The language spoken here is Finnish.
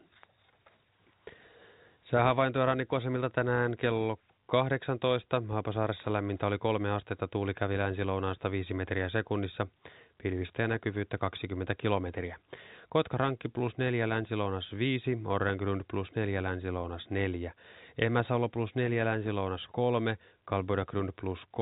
Säähavaintoja rannikkoasemilta tänään kello 18. Haapasaaressa lämmintä oli kolme astetta, tuuli kävi länsilounaasta 5 metriä sekunnissa, pilvistä ja näkyvyyttä 20 kilometriä. Kotka Rankki plus 4, länsilounas 5, Orrengrund plus 4, länsilounas 4, Emäsalo plus 4, länsilounas 3, Kalbodagrund plus